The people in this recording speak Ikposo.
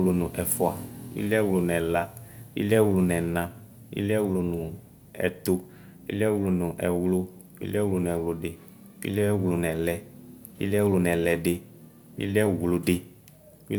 nʋ ɛfʋa iliɛwlʋ nɛla iliɛwlʋ nɛnɛ iliɛwlʋ nʋ ɛtʋ iliɛwlʋ nʋ ɛwlʋ iliɛwlʋ nɛ ɛwlʋdi iliɛwlʋ nɛlɛ iliɛwlʋ nɛlɛdi iliɛwlʋdi